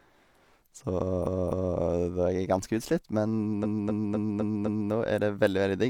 Så jeg er ganske utslitt, men nå er det veldig, veldig digg.